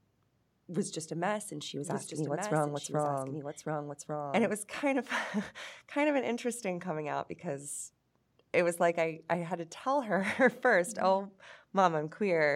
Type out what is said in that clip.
was just a mess and she was asking me what's wrong, what's wrong. And it was kind of kind of an interesting coming out because it was like I, I had to tell her first, mm-hmm. oh, mom, I'm queer.